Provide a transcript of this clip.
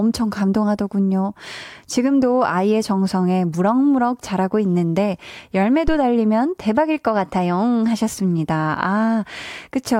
엄청 감동하더군요. 지금도 아이의 정성에 무럭무럭 자라고 있는데 열매도 달리면 대박일 것 같아요. 하셨습니다. 아, 그쵸.